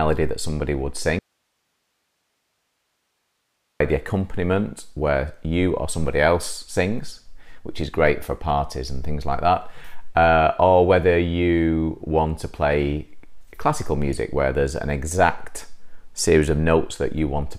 melody that somebody would sing, the accompaniment where you or somebody else sings, which is great for parties and things like that, uh, or whether you want to play classical music where there's an exact series of notes that you want to